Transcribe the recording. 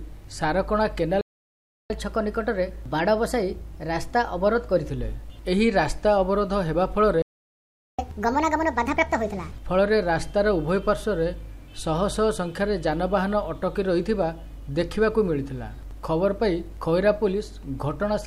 ସାରକଣା canal ଛକ ନିକଟରେ ବାଡ଼ ବସାଇ ରାସ୍ତା ଅବରୋଧ କରିଥିଲେ ଏହି ରାସ୍ତା ଅବରୋଧ ହେବା ଫଳରେ ଗମନାଗମନ ବାଧାପ୍ରାପ୍ତ ହୋଇଥିଲା ଫଳରେ ରାସ୍ତାର ଉଭୟ ପାର୍ଶ୍ୱରେ ଶହ ଶହ ସଂଖ୍ୟାରେ ଯାନବାହନ ଅଟକି ରହିଥିବା ଦେଖିବାକୁ ମିଳିଥିଲା ଖବର ପାଇ ଖଇରା ପୋଲିସ ଘଟଣାସ୍ଥଳରେ